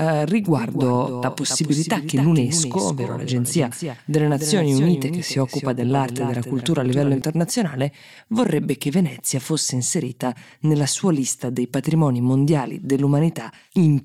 eh, riguardo la possibilità che l'UNESCO, ovvero l'Agenzia delle Nazioni Unite che si occupa dell'arte e della cultura a livello internazionale, vorrebbe che Venezia fosse inserita nella sua lista dei patrimoni mondiali dell'umanità in